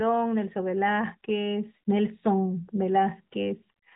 Celedón, Nelson Velázquez, Nelson Velázquez,